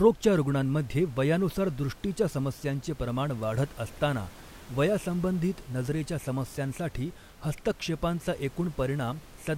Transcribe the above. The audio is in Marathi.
स्ट्रोकच्या रूग्णांमध्ये वयानुसार दृष्टीच्या समस्यांचे प्रमाण वाढत असताना, वयासंबंधित नजरेच्या समस्यांसाठी हस्तक्षेपांचा एकूण परिणाम